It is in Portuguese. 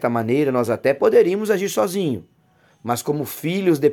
maneira nós até poderíamos agir sozinho, mas como filhos